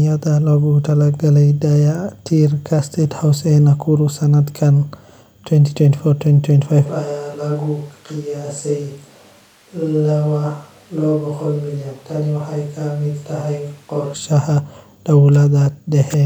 loogu talagalay dayactirka State House ee Soomaaliya—asluub ahaan loogu yeero hoyga Madaxweynaha ee Kenya—waxay qayb ka yihiin miisaaniyadda horumarinta ee sanadka maaliyadeedka , iyadoo dowladda ku dhawaaqday